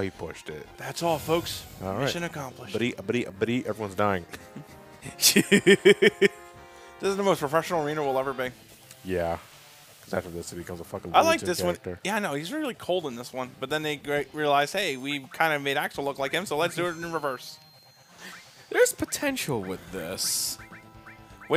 he pushed it. That's all, folks. All right. Mission accomplished. Buddy, buddy, buddy, everyone's dying. this is the most professional arena we'll ever be. Yeah. Because after this, he becomes a fucking. I like this character. one. Yeah, I know he's really cold in this one, but then they realize, hey, we kind of made Axel look like him, so let's do it in reverse. There's potential with this.